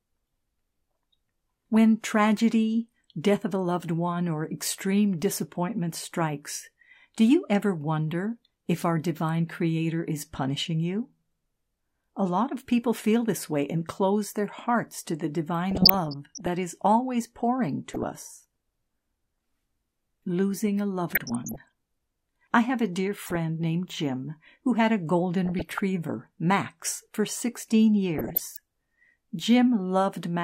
When tragedy, death of a loved one, or extreme disappointment strikes, do you ever wonder if our divine creator is punishing you? A lot of people feel this way and close their hearts to the divine love that is always pouring to us. Losing a loved one. I have a dear friend named Jim who had a golden retriever, Max, for 16 years. Jim loved